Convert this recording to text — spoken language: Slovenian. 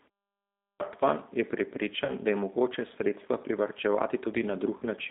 Hartman je prepričan, da je mogoče sredstva privarčevati tudi na drug način.